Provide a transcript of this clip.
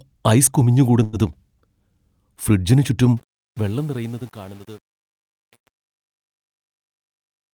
ice കുമിഞ്ഞുകൂടുന്നതും ഫ്രിഡ്ജിന് ചുറ്റും വെള്ളം നിറയുന്നതും കാണുന്നത് എന്നെ അസ്വസ്ഥനാക്കുന്നു, അത്